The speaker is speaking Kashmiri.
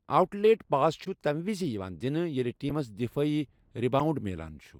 آوٹ لیٹ پاس چھُ تَمہِ وِزِ یِوان دِنہٕ ییٚلہِ ٹیٖمس دفٲعی رِباونڈ میلان چھ۔